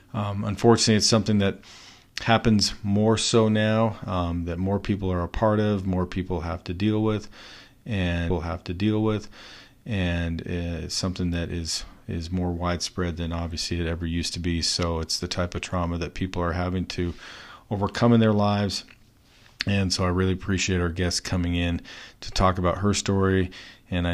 Um, unfortunately, it's something that happens more so now um, that more people are a part of, more people have to deal with and uh, something that is is more widespread than obviously it ever used to be. So it's the type of trauma that people are having to overcome in their lives. And so I really appreciate our guest coming in to talk about her story. And I